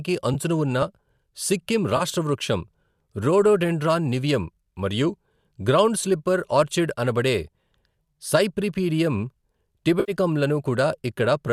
అంచున ఉన్న సిక్కిం రాష్ట్ర వృక్షం రోడోడెండ్రాన్ నివియం మరియు గ్రౌండ్ స్లిప్పర్ ఆర్చిడ్ అనబడే సైప్రిపీడియం టిబెటికమ్లను కూడా ఇక్కడ